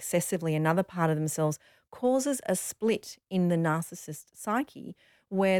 excessively another part of themselves causes a split in the narcissist psyche where